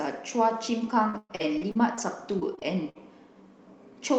are Chua Chim Kang and Limat Sabtu and Chao